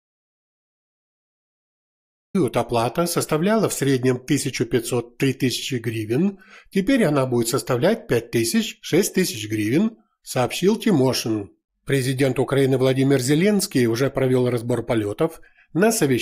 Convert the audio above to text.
поверив период оплата составляла в среднем 1500-3000 гривен, теперь она будет составлять 5000-6000 гривен, сообщил Тимошин. Президент Украины Владимир Зеленский уже провел разбор полетов на